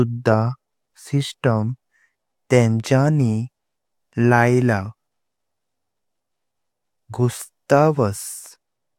सुधा system तेंच्यानी लइल्या। गुस्तावस,